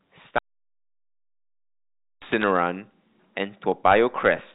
Stangee Sinaran and Toa Payoh Crest